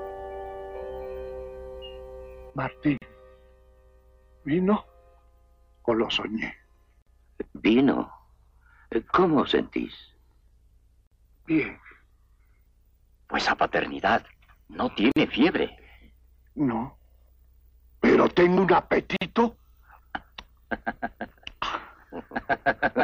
Martín. ¿Vino o lo soñé? Vino. ¿Cómo sentís? Bien. Pues a paternidad. No tiene fiebre. No. Pero tengo un apetito.